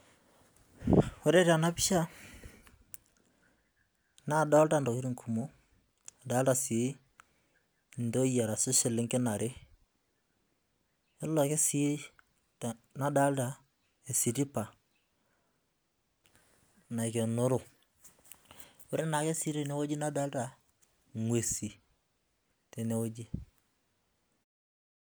Ore tenapisha nadolita ntokitin kumok adolita ntoyie ashu selenken are nadolita esitipa naikenoro ore si tenewueji nadolita ngwesi ore naa